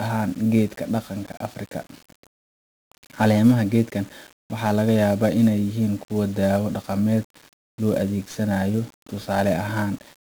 ahaan geedka dhaqanka Afrika. Caleemaha geedkan waxaa laga yaabaa inay yihiin kuwo daawo dhaqameed loo adeegsanayo, tusaale ahaan: